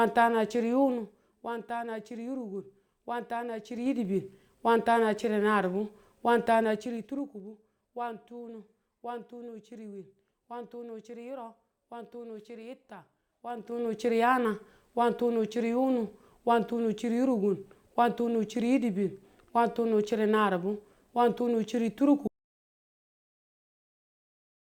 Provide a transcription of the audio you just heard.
wan tana chiri yunu. wan tana chiri yurukum. wan tana chiri yidibin. wan tana chiri naribu. wan tana chiri turkubu. wan tunu. wan tunu chiri wiim. wan tunu chiri yurau. wan tunu chiri yitta. wan tunu chiri yaana. wan tunu chiri yunu. wan tunu chiri yurukum. wan tunu chiri yidibin. wan tunu chiri naribu. wan tunu chiri turkubu.